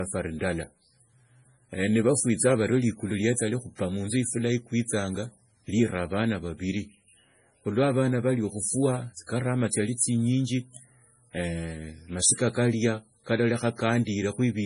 safari endala, nabefwitsa barie likuli lietsa likhupa munzu ifula ikwitsanga irira abana babili khulwa abana bali khufwa tsiyarama tsiali tsinyinji masika kalia kalureleha kaandilekho ebindu